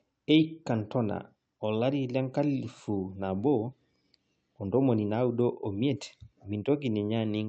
Eic Cantona, olari lenklifu nabo ontomoni naudo omiet mintoki ninye aning'